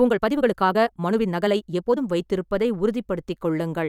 உங்கள் பதிவுகளுக்காக மனுவின் நகலை எப்போதும் வைத்திருப்பதை உறுதிப்படுத்திக் கொள்ளுங்கள்.